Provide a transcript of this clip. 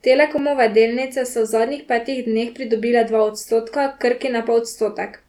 Telekomove delnice so v zadnjih petih dneh pridobile dva odstotka, Krkine pa odstotek.